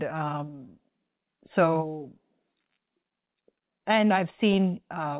um, so, and I've seen uh,